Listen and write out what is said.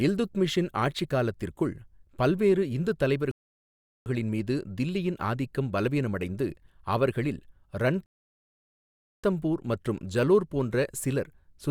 இல்துட்மிஷின் ஆட்சிக் காலத்திற்குள், பல்வேறு இந்து தலைவர்களின்மீது தில்லியின் ஆதிக்கம் பலவீனமடைந்து, அவர்களில் ரன்தம்பூர் மற்றும் ஜலோர் போன்ற சிலர்